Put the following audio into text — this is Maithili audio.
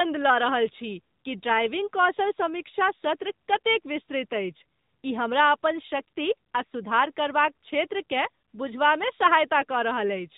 लऽ रहल छी कि ड्राइविंग कौशल समीक्षा सत्र कतेक विस्तृत अछि, ई हमरा अपन शक्ति आ सुधार करबाक क्षेत्रकेँ बुझबामे सहायता कऽ रहल अछि।